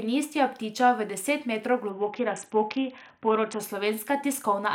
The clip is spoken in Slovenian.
Alpinist je obtičal v deset metrov globoki razpoki, poroča Slovenska tiskovna